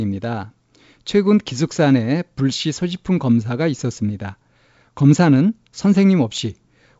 최근 기숙사 안에 불시 소지품 검사가 있었습니다. 검사는 선생님 없이